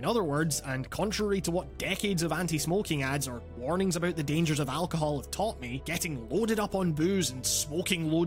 In other words, and contrary to what decades of anti-smoking ads or warnings about the dangers of alcohol have taught me, getting loaded up on booze and smoking loads